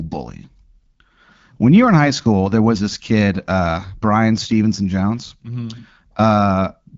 bully. When you were in high school, there was this kid, uh, Brian Stevenson Jones. Mm-hmm. Uh,